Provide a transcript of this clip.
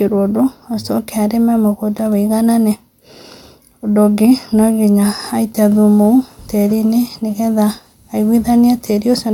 ũndũ acoke arĩme mũgũnda wĩiganane, ũndũ ũngĩ no nginya aite thumu tĩri-inĩ, nĩgetha aiguithanie tĩri ũcio